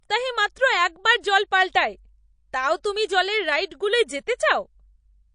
সপ্তাহে মাত্র একবার জল পাল্টায়, তাও তুমি জলের রাইডগুলোয় যেতে চাও?